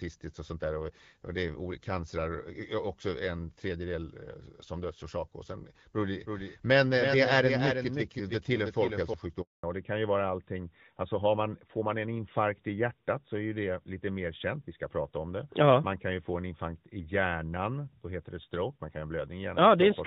statistiskt och sånt där. Och, och det är cancer är eh, också en tredjedel eh, som dödsorsak. Och sen men eh, det är en mycket viktig, det tillhör folkhälsosjukdomarna och det kan ju vara allting. Alltså har man, får man en infarkt i hjärtat så är ju det lite mer känt, vi ska prata om det. Aha. Man kan ju få en infarkt i hjärnan, då heter det stroke, man kan ha en blödning i hjärnan. Ja, det är